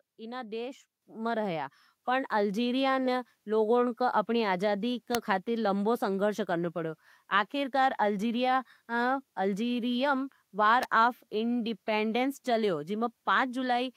इना देश में रहया।